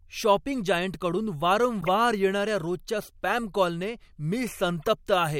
Shopping जायंटकडून वारंवार येणार्या रोजच्या स्पॅम कॉलने मी संतप्त आहे.